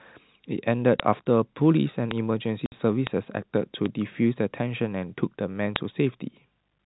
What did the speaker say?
IT ended after Police and emergency services acted to defuse the tension and took the man to safety